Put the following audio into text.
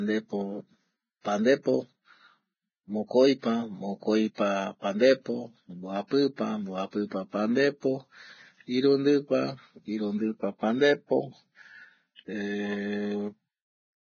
payandepo pandepo, mokoipa, mokoipa pandepo, mbuapipa mbuapipa pandepo, irundipa, irundipa pandepo,